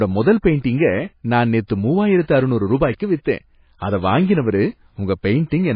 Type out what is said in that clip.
முதல் பெயிண்டிங்க நான் நேத்து மூவாயிரத்து அறுநூறு ரூபாய்க்கு வித்தேன். அதை வாங்கினவரு உங்க பெயிண்டிங்